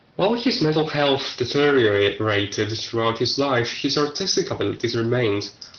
While his mental health deteriorated throughout his life, his artistic abilities remained.